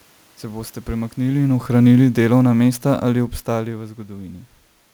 Se boste premaknili in ohranili delovna mesta ali obstali v zgodovini?